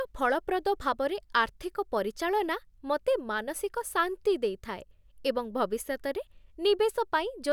ଫଳପ୍ରଦ ଭାବରେ ଆର୍ଥିକ ପରିଚାଳନା ମୋତେ ମାନସିକ ଶାନ୍ତି ଦେଇଥାଏ ଏବଂ ଭବିଷ୍ୟତରେ ନିବେଶ ପାଇଁ